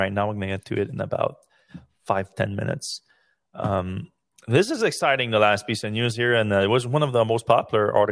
right now. We're gonna get to it in about five ten minutes. Um, this is exciting. The last piece of news here, and uh, it was one of the most popular